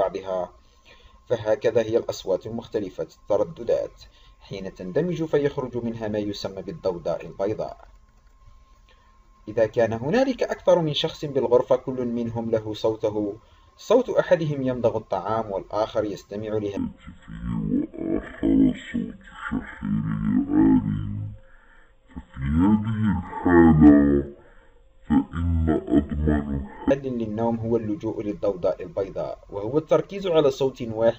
ببعضها فهكذا هي الأصوات المختلفة الترددات حين تندمج فيخرج منها ما يسمى بالضوضاء البيضاء إذا كان هنالك أكثر من شخص بالغرفة كل منهم له صوته صوت أحدهم يمضغ الطعام والآخر يستمع لهاتفه وآخر صوت شخيره عال ففي هذه الحالة فإن أضمن حل للنوم هو اللجوء للضوضاء البيضاء وهو التركيز على صوت واحد